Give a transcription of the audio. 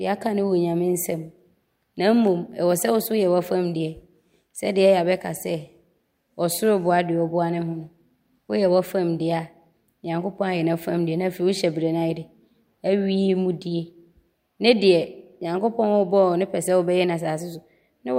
Deɛ aka no wɔ Nyame nsam na mmom ɔwɔ sɛ wo so woyɛ w’afam deɛ. Sɛdeɛ ɔyɛ a bɛka sɛ, ɔsoro boa deɛ ɔboa ne ho no, woyɛ w’afam deɛ a, Nyankopɔn ayɛ n’afam deɛ ne afei wo hyɛbrɛ no ayɛ dɛ, awie mu die ne deɛ Nyankopɔn a ɔbɔɔ wo no pɛ sɛ wobɛyɛ ne asase so no, ne